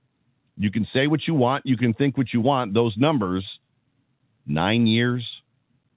You can say what you want, you can think what you want. Those numbers, nine years,